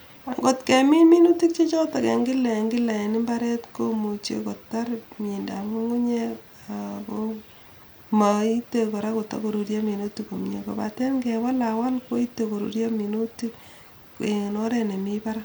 Ngot kemin minutik chechoton en kila en kila en imbaret komuche kotar miendap ngumgumyek ako moite koraa kota koruryo minutikk komie, kobate inewalawal koite koruryo minutik en oret nemii barak.